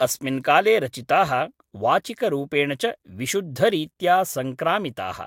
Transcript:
अस्मिन् काले रचिताः, वाचिकरूपेण च विशुद्धरीत्या सङ्क्रामिताः।